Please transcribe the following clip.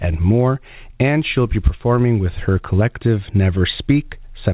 and more. And she'll be performing with her collective Never Speak